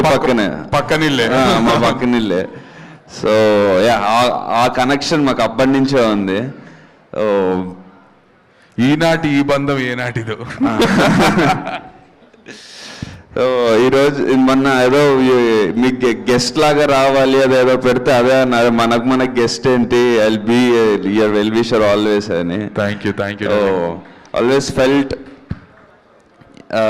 పక్కనే పక్కనిల్లే మా పక్కనిల్లే సో ఆ కనెక్షన్ మాకు అప్పటి నుంచే ఉంది ఈనాటి ఈ బంధం ఏనాటిదో ఈరోజు మొన్న ఏదో మీకు గెస్ట్ లాగా రావాలి అది ఏదో పెడితే అదే అన్నారు మనకు మన గెస్ట్ ఏంటి I'll be your well wisher always అని thank you thank you always felt